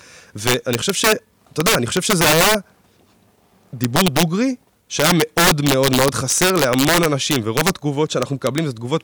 ואני חושב ש... אתה יודע, אני חושב שזה היה דיבור דוגרי שהיה מאוד מאוד מאוד חסר להמון אנשים, ורוב התגובות שאנחנו מקבלים זה תגובות